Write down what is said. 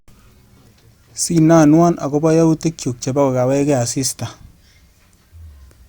Sinanwa akobo yautikchu chebo kokawechkwe asista.